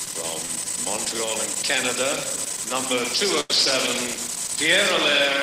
from Montreal in Canada, number 207, Pierre Allaire